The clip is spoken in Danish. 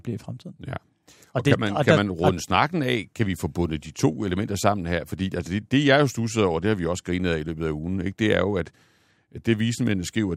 bliver i fremtiden. Ja. Og, og det, kan man, og kan der, man runde og, snakken af? Kan vi forbunde de to elementer sammen her? Fordi altså, det, det, jeg jo stusset over, det har vi også grinet af i løbet af ugen, ikke? det er jo, at det visenmændene skriver,